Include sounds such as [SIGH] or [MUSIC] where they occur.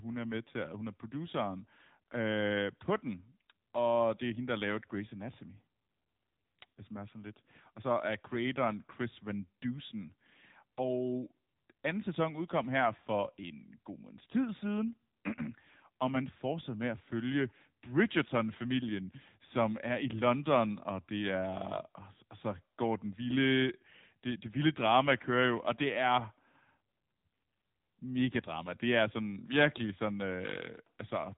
hun er med til, hun er produceren øh, på den, og det er hende, der lavet Grey's Anatomy. Hvis man er sådan lidt. Og så er creatoren Chris Van Dusen. Og anden sæson udkom her for en god måneds tid siden, [CLEARS THROAT] og man fortsætter med at følge Bridgerton-familien, som er i London, og det er og så går den vilde det, det vilde drama kører jo, og det er mega drama. Det er sådan virkelig sådan øh, altså